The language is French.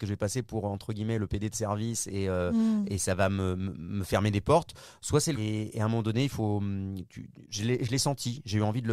que je vais passer pour entre guillemets le PD de service et, euh, mm. et ça va me, fermer des portes. Soit c'est le et, à un moment donné, il faut. Mm, je l'ai senti, j'ai eu envie de le